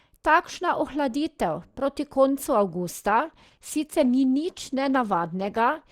Takšna ohladitev proti koncu avgusta sicer ni nič nenavadnega